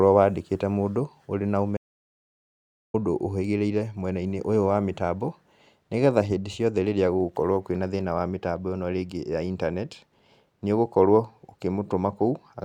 wandĩkĩte mũndũ ũrĩ na ũmenyo, mũndũ ũhĩgĩrĩire mwena-inĩ ũyũ wa mĩtambo nĩgetha hĩndĩ ciothe rĩrĩa gũgũkorwo kwĩna thĩna wa mĩtambo ĩno rĩngĩ ya intaneti, nĩũgũkorwo ũkĩmũtũma kũu